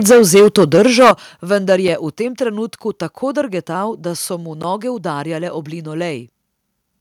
zavzel to držo, vendar je v tem trenutku tako drgetal, da so mu noge udarjale ob linolej.